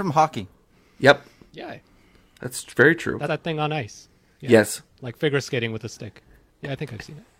from hockey. Yep. Yeah. That's very true. that thing on ice. Yeah. Yes. Like figure skating with a stick. Yeah, I think I've seen